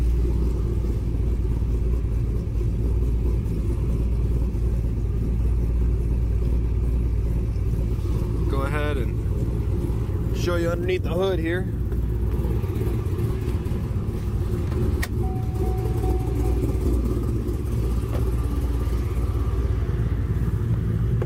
underneath the hood here.